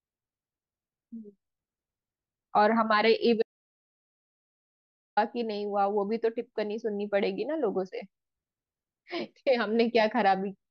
हम्म। और हमारे इवेंट कि नहीं हुआ वो भी तो टिप्पणी सुननी पड़ेगी ना लोगों से कि हमने क्या खराबी की